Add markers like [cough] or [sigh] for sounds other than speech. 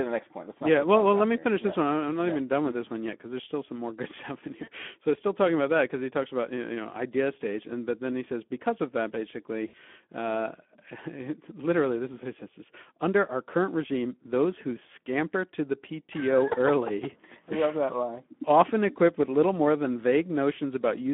the next point. Let's not yeah. Well, well, let me here. finish this yeah. one. I'm not yeah. even done with this one yet because there's still some more [laughs] good stuff in here. So he's still talking about that because he talks about you know idea stage, and but then he says because of that, basically, uh, [laughs] literally, this is what he says: is under our current regime, those who scamper to the PTO [laughs] early, love that line, often equipped with little more than vague notions about